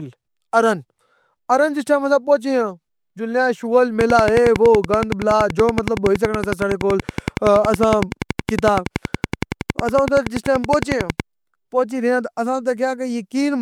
ارنگ ، ارنگ جِس ٹائم اسی پہنچے آں جوُلنے آں شغل میلا ،اے وو ،گند بلا ، جو مطلب ہوئی سگنا ساڈے کولوں اساں کیتا۔ آساں اُدے جس ٹائم تک پہنچے آں ،پہنچی گئی آں کہ یقین